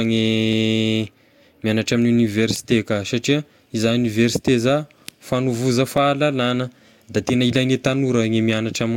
ny mianatra amin'ny université ka satria iza université za fanovoza fahalalagna, da tegna ilaine tanora ny mianatra ame